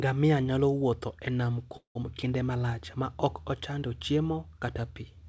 Ngamia nyalo wuotho e nam kuom kinde malach maok ochando chiemo kata pi.